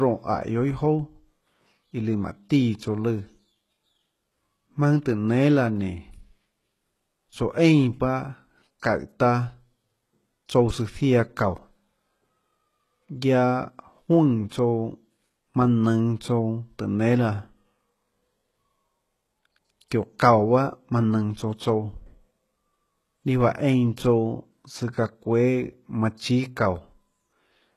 ronè aíhå guiohà iâ jouà iã lùã manã tíã tsouã lùã jmaønâ tóhå nénâ laã nénå tsouã eínã pahâ çaùhå taâ tsouã tsøã ziaã çaúå guiaâ juønè tsouã manã nønå tsouã tùhå nénâ laã çióhå çaúå bahâ manã nønå tsouã tsouã ninâ juáhã einã tsouã çaã çuéâ manã chíâ çaúå